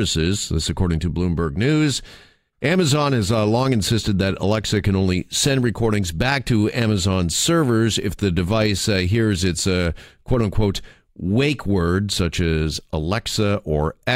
services. This, according to Bloomberg News. Amazon has uh, long insisted that Alexa can only send recordings back to Amazon servers if the device uh, hears its uh, quote unquote wake word, such as Alexa or